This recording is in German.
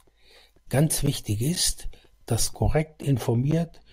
Ganz wichtig ist, dass korrekt informiert